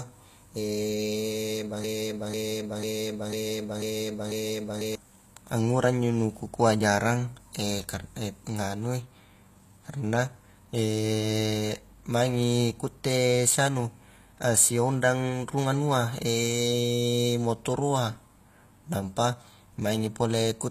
angura injo nu kukua jarang, kar nganui karna mangi kutte sanu siondang rung anua motoroa, nampa mangi pole